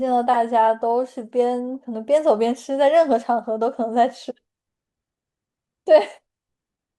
见到大家都是边可能边走边吃，在任何场合都可能在吃。对，